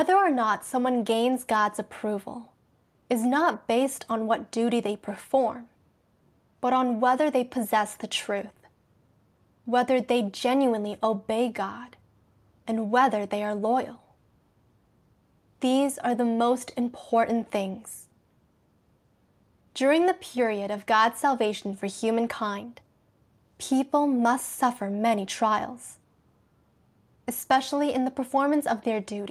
or not someone gains God's approval is not based on what duty they perform, but on whether they possess the truth, whether they genuinely obey God, and whether they are loyal. These are the most important things. During the period of God's salvation for humankind, people must suffer many trials, especially in the performance of their duty.